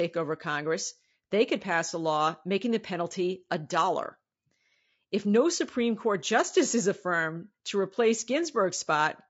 take over Congress, they could pass a law making the penalty a dollar. If no Supreme Court justice is affirmed to replace Ginsburg's spot,